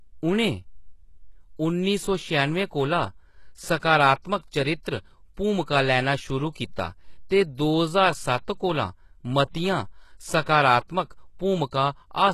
उʼनें उन्नी सौ छेआनुएं कोला सकारात्मक चरित्र भूमिकां लैना शुरू कीता ते दो ज्हार सत्त कोला मतियां सकारात्मक भूमिकां